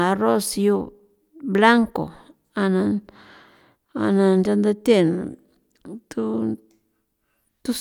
arroz yo blanco a nan a nan ndanathe ndo